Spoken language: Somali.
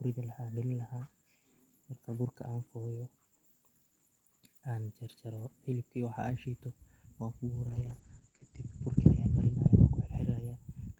ridi lahaa galini lahaa. Marka burka aan qooyo , aan jarjaro hilibka iyo waxaa aan shiito waan ku warayaa, kadib burki ayaan marinayaa ku xirxirayaa